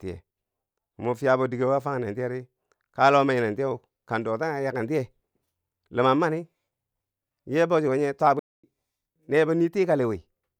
tiye, mo fiya bo dige wo a fangnentiyeri, kalewo ma yinentiyeu, kan dotanghe yakentiye, luma mani yee bou. chike nyee. twaabwi neebonii tikali wi,